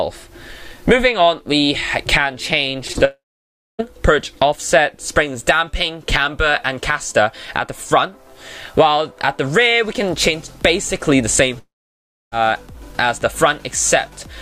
Moving on, we can change perch offset, springs damping, camber and caster at the front. While at the rear we can change basically the same uh, as the front except